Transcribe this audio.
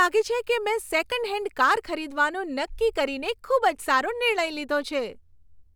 લાગે છે કે મેં સેકન્ડ હેન્ડ કાર ખરીદવાનું નક્કી કરીને ખૂબ જ સારો નિર્ણય લીધો છે.